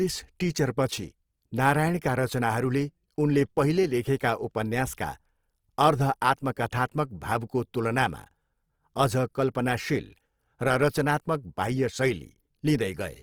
टिचरपछि नारायणका रचनाहरूले उनले पहिले लेखेका उपन्यासका अर्ध आत्मकथात्मक भावको तुलनामा अझ कल्पनाशील र रचनात्मक बाह्य शैली लिँदै गए।